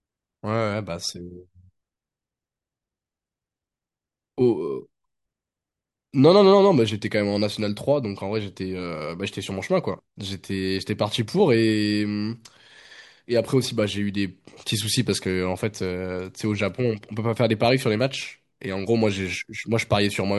Ouais, ouais, bah c'est... Oh, euh, Non, non, non, non, non, bah, j'étais quand même en National 3, donc en vrai, j'étais euh, bah, j'étais sur mon chemin, quoi. J'étais j'étais parti pour et... hum, Et après aussi, bah, j'ai eu des petits soucis parce que, en fait, euh, tu sais, au Japon, on on peut pas faire des paris sur les matchs. Et en gros, moi, j'ai, je- je- moi, je pariais sur